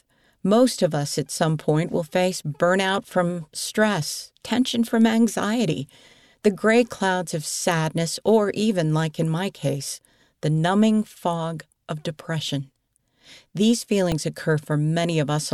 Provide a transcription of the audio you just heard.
most of us at some point will face burnout from stress, tension from anxiety, the gray clouds of sadness, or even, like in my case, the numbing fog of depression. These feelings occur for many of us